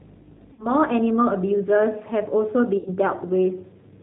more animal abusers have also been dealt with